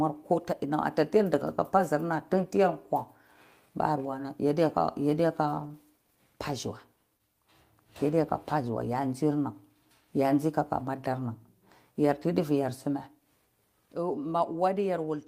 murko ka inawa, kaka basorna tuu tiya kwa, yade ka basiwa ya sirnna kaga madirna yarti dva yar sime ba uwuw ade yar wul tv